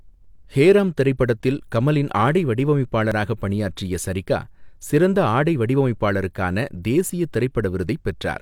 ஹே ராம் திரைப்படத்தில் கமலின் ஆடை வடிவமைப்பாளராக பணியாற்றிய சரிகா சிறந்த ஆடை வடிவமைப்பாளருக்கான தேசிய திரைப்பட விருதைப் பெற்றார்.